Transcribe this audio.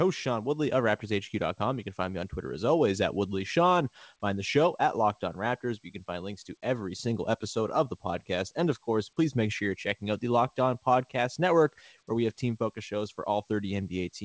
host, Sean Woodley of RaptorsHQ.com. You can find me on Twitter as always at Woodley Sean. Find the show at Locked On Raptors. You can find links to every single episode of the podcast. And of course, please make sure you're checking out the Locked On Podcast Network, where we have team focus shows for all 30 NBA